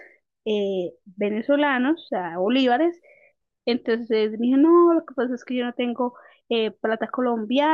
eh, venezolanos, o sea, bolívares. Entonces me dijo, no, lo que pasa es que yo no tengo eh, plata colombiana,